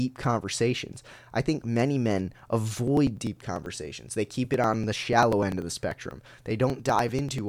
deep conversations. I think many men avoid deep conversations, they keep it on the shallow end of the spectrum. They don't dive into